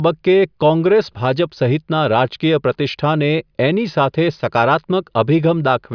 તબક્કે, કોંગ્રેસ ભાજપ સહિતના રાજકીય પ્રતિષ્ઠાને, એની સાથે સકારાત્મક અભિગમ દાખવ્યો.